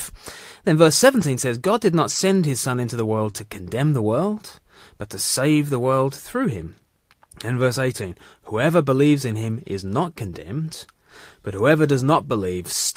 Then verse 17 says, God did not send his son into the world to condemn the world, but to save the world through him. And verse 18, whoever believes in him is not condemned, but whoever does not believe